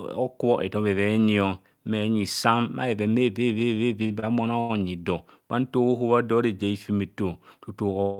sa okubho ethob evaenyi o ehumo e enyi sam bhaven bheven bheveevi bha ame onang ova onyi do bha nta ohohoa do bha reje a hufemeto tutu oba